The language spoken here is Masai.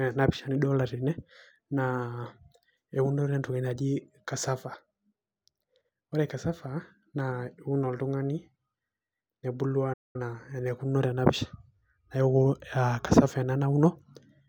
naa enapisha nidolita tene naa eunoto entoki naji casava, ore casava naa keun oltungani nebulu anaa enaikununo tenapisha neaku cs casava cs ena nauno